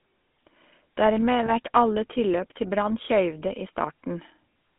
Dermed vert alle tilløp til brann køyvde i starten.